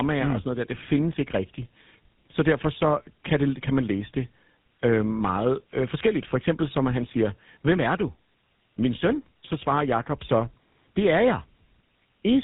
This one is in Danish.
kommaer mm. og sådan noget der, det findes ikke rigtigt så derfor så kan, det, kan man læse det øh, meget øh, forskelligt. For eksempel som at han siger, hvem er du? Min søn? Så svarer Jakob så, det er jeg.